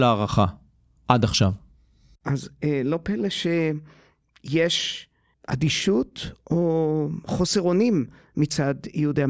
הערכה עד עכשיו. אז אה, לא פלא שיש אדישות או חוסר אונים מצד יהודי